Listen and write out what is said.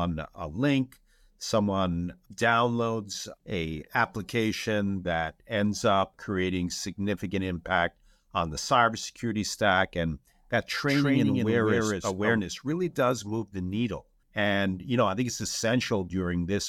a link, someone downloads a application that ends up creating significant impact on the cybersecurity stack and that training and awareness awareness really does move the needle and, you know, I think it's essential during this